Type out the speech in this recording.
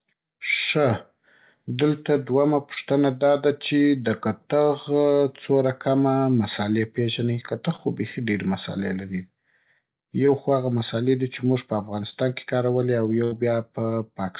ښه! دلته دومه پوښتنه دا ده چې د کتغ څو رکمه مسالې پېژنئ. کتغ خو بېخي ډېرې مسالې لري! يو خو هغه مسالې دي چې موږ په اوغانستان کې کارولې؛ او يو بیا په